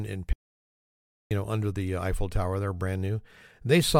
in you know, under the Eiffel Tower, they're brand new, they